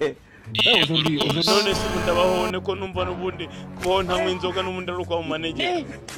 none se ubundi abaho ko numva n'ubundi kubaho ntanywa inzoga n'ubundi ari ukwaho manegera